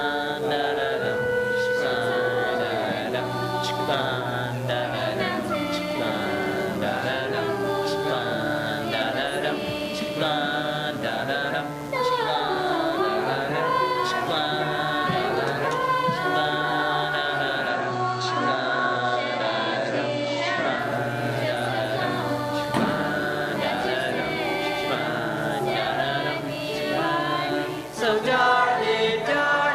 Bye.